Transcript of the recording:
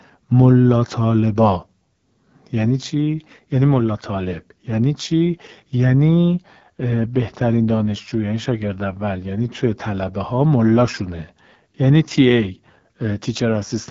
ملا طالبا یعنی چی؟ یعنی ملا طالب یعنی چی؟ یعنی بهترین دانشجو یعنی شاگرد اول یعنی توی طلبه ها شونه یعنی تی ای تیچر اسیستنت